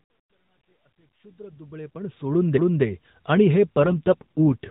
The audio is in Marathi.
अंतःकरणाचे असे क्षुद्र दुबळेपण सोडून दे आणि हे परंतप ऊठ.